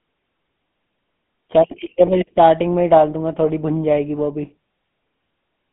चल ठीक है मैं स्टार्टिंग में ही डाल दूंगा थोड़ी भुन जाएगी वो भी